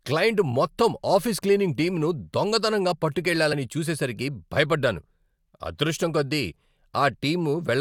Client మొత్తం office cleaning టీంను దొంగతనంగా పట్టుకెళ్ళాలని చూసేసరికి భయపడ్డాను. అదృష్టం కొద్దీ, ఆ టీం